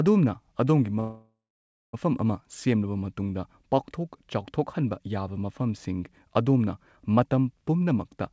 ꯑꯗꯣꯝꯅ ꯑꯗꯣꯝꯒꯤ ꯃꯐꯝ ꯑꯃ ꯁꯦꯝꯂꯕ ꯃꯇꯨꯡꯗ, ꯄꯥꯛꯊꯣꯛ ꯆꯥꯎꯊꯣꯛꯍꯟꯕ ꯌꯥꯕ ꯃꯐꯝꯁꯤꯡ ꯑꯗꯣꯝꯅ ꯃꯇꯝ ꯄꯨꯝꯅꯃꯛꯇ